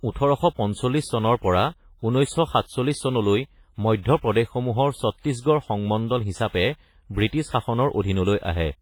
১৮৪৫ চনৰ পৰা ১৯৪৭ চনলৈ মধ্য প্ৰদেশসমূহৰ ছত্তীশগড় সংমণ্ডল হিচাপে ব্ৰিটিছ শাসনৰ অধীনলৈ আহে।